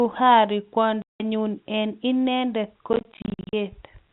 Buhari: kwondanyun eng inedet ko jiket